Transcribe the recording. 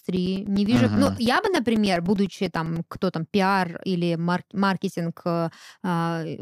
Не вижу... Uh-huh. Ну, я бы, например, будучи там, кто там, пиар или марк- маркетинг э, а,